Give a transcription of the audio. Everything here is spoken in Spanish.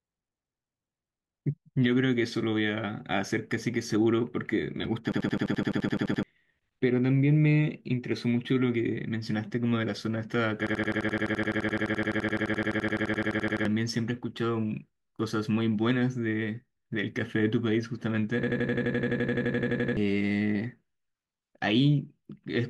Yo creo que eso lo voy a, a hacer casi que seguro porque me gusta pero también me interesó mucho lo que mencionaste como de la zona esta también siempre he escuchado mm, cosas muy buenas de, del café de tu país, justamente. eh, ¿ahí es